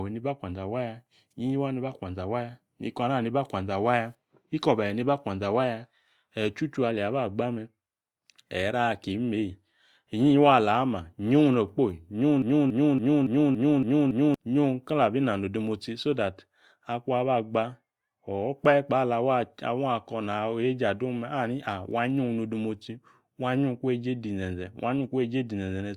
niba akwe̱nze̱ awaya inyiyi waa niba kwe̱nze̱ awaya ekana niba akwenze awaya ikobahe niba akwanze̱ awa ya. Eeyi chuchu aleeyi aba gba me̱ eeyi raa ki imime eeyi inyiyi waa ala ama yung no okpoyi yung yung kalung abi nano odemotsi so that akung aba gba okpahe kpa ala awung ako̱ na weeje adung me ani wa yung nodemotsi. Wa yung kung weeje di inzeze